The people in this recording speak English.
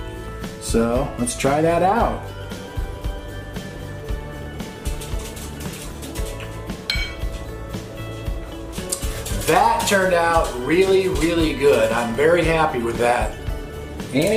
So let's try that out. That turned out really, really good. I'm very happy with that. Annie